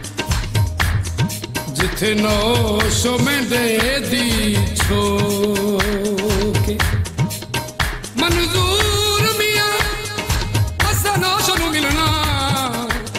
जिथे नौशो में दे दी छो के मंजूर मिया असा नौशो नु मिलना